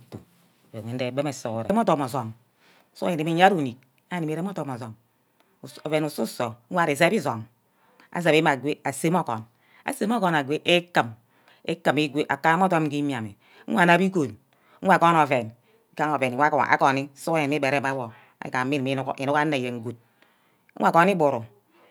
otu oven ndege ibem sughuren, arem odum osume sughuren uguba iyea ari unick ariguma irem odum osume, oven ususor, ngai ari isep isume asep me agu aseme ogun, aseme ogun aso ikem ikem igo akama odum ke imi ame, ngaha anep igon, ngaha ogun oven, igaha oven wor aguni sughuren igbere mme awor igame igumeh inug ane yen good nga gwon igburu,